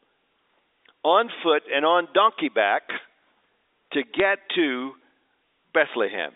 on foot and on donkey back to get to Bethlehem.